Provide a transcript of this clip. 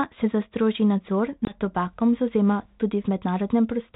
se za strožji nadzor nad tobakom zavzema tudi v mednarodnem prostoru.